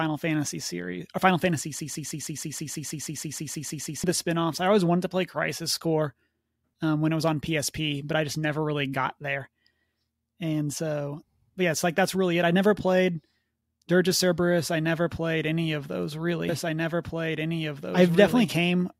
Final Fantasy series or Final Fantasy of the spin-offs. I always wanted to play Crisis Core um, when it was on PSP, but I just never really got there. And so, but yeah, it's like that's really it. I never played Dirge of Cerberus. I never played any of those really. I've definitely came